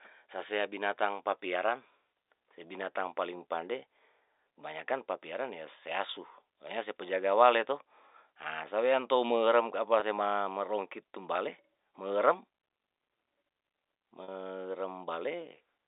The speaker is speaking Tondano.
sasea binatang papiara se binatang paling pande yaa kebanyakan papiaraan se asu soalnya pejaga walei to, sawean tou merem ka apasema merongkit tumbale merem merembale